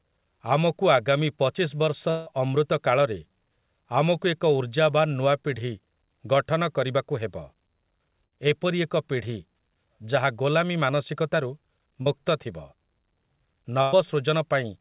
ଆମକୁ ଆଗାମୀ ପଚିଶ ବର୍ଷର ଅମୃତ କାଳରେ ଆମକୁ ଏକ ଊର୍ଜାବାନ ନୂଆପିଢ଼ି ଗଠନ କରିବାକୁ ହେବ, ଏପରି ଏକ ପିଢ଼ି ଯାହା ଗୋଲାମୀ ମାନସିକତାରୁ ମୁକ୍ତ ଥିବ, ନବସୃଜନ ପାଇଁ